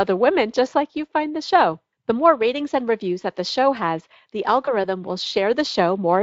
other women just like you find the show. The more ratings and reviews that the show has, the algorithm will share the show more